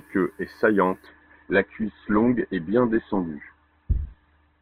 queue est saillante, la cuisse longue et bien descendue.